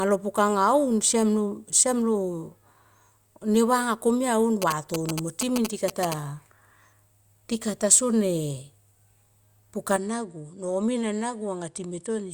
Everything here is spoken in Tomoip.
lo pukanga aun siam lo ne va nga komia aun vatono moti min tikata, tikata sone pukana go nomin ana go aga time toni